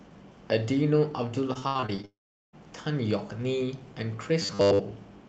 Eddino Abdul Hadi Tan Yeok Nee and Chris Ho